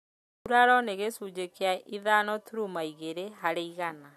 Nguraro nĩ gĩcunjĩ kĩa ithano turuma igĩrĩ harĩ igana